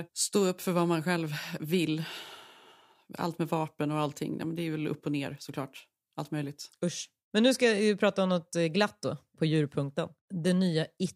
stå upp för vad man själv vill. Allt med vapen och allting. Ja, men det är väl upp och ner såklart. Allt möjligt. Usch. Men nu ska vi prata om något eh, glatt då, på djurpunkten. Det nya